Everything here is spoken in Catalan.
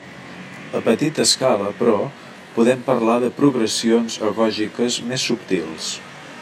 A petita escala, però, podem parlar de progressions agògiques més subtils.